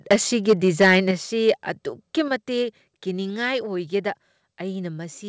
ꯑꯁꯤꯒꯤ ꯗꯤꯖꯥꯏꯟ ꯑꯁꯤ ꯑꯗꯨꯛꯀꯤ ꯃꯇꯤꯛ ꯀꯤꯅꯤꯡꯉꯥꯏ ꯑꯣꯏꯒꯦꯗ ꯑꯩꯅ ꯃꯁꯤ